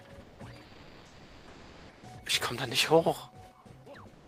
Ich komme da nicht hoch.